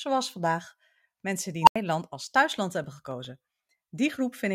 zoals vandaag, mensen die Nederland als thuisland hebben gekozen. Die groep vind